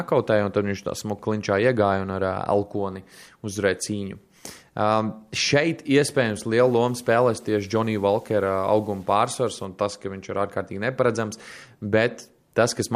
iznakautēja, un tad viņš tā smuka klinčā iegāja un ar uh, elkoni uzvarēja cīņu. Um, šeit iespējams liela loma spēlēs tieši Džonija Valkera uh, auguma pārsvars un tas, ka viņš ir ārkārtīgi neparedzams. Bet tas, kas